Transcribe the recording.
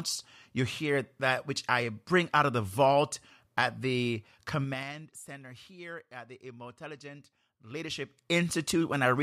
you hear that which I bring out of the vault at the command center here at the Emotelligent Leadership Institute when I reach